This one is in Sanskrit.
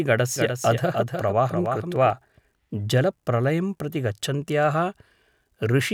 रौन्तिगढस्य अधः प्रवाहं कृत्वा जलप्रलयं प्रति गच्छन्त्याः